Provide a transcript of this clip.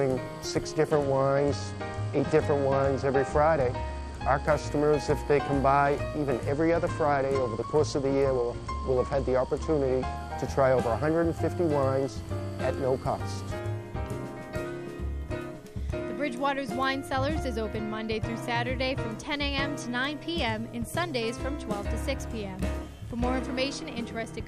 six different wines, eight different wines every Friday, our customers, if they can buy even every other Friday over the course of the year, will, will have had the opportunity to try over 150 wines at no cost. The Bridgewater's Wine Cellars is open Monday through Saturday from 10 a.m. to 9 p.m. and Sundays from 12 to 6 p.m. For more information, interested